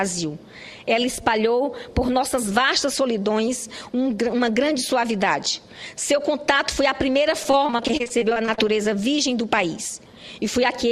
Brasil. Ela espalhou por nossas vastas solidões um, uma grande suavidade. Seu contato foi a primeira forma que recebeu a natureza virgem do país. E foi a que